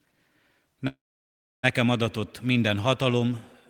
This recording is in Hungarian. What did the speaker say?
Nekem adatott minden hatalom,